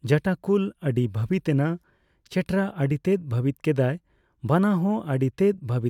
ᱡᱟᱴᱟ ᱠᱩᱞ ᱟᱰᱤᱭ ᱵᱷᱟᱵᱤᱛ ᱮᱱᱟ ᱾ᱪᱮᱴᱨᱟ ᱟᱰᱤᱛᱮᱫ ᱵᱷᱟᱛᱤᱛ ᱠᱮᱜ ᱟᱭ ᱾ᱵᱟᱱᱟ ᱦᱚᱸ ᱟᱰᱤᱛᱮᱫ ᱵᱷᱟᱛᱤᱛ